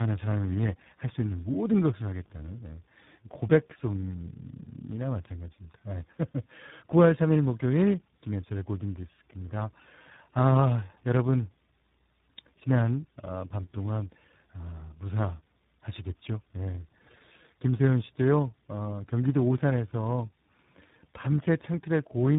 사람을 위해 할 수 있는 모든 것을 하겠다는 예, 고백송이나 마찬가지입니다. 9월 예. 3일 목요일 김현철의 골든디스크입니다. 아, 여러분 지난 어, 밤 동안 아, 무사하시겠죠. 예. 김소연 씨도요. 어, 경기도 오산에서 밤새 창틀에 고인